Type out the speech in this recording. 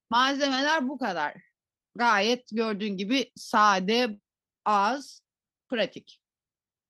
Malzemeler bu kadar. Gayet gördüğün gibi sade, az, pratik.